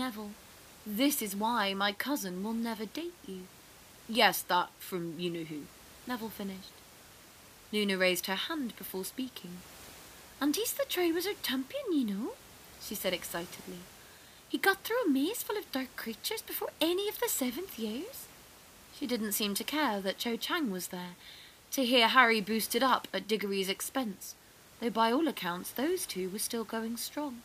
Neville, this is why my cousin will never date you. Yes, that from you know who, Neville finished. Luna raised her hand before speaking. And he's the Triwizard champion, you know, she said excitedly. He got through a maze full of dark creatures before any of the seventh years. She didn't seem to care that Cho Chang was there, to hear Harry boosted up at Diggory's expense, though by all accounts those two were still going strong.